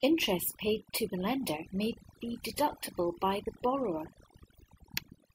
Interest paid to the lender may be deductible by the borrower.